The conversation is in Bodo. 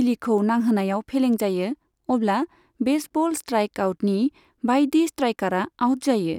गिलिखौ नांहोनायाव फेलें जायो, अब्ला बेसब'ल स्ट्राइक आउटनि बायदि स्ट्राइकरा अउट जायो।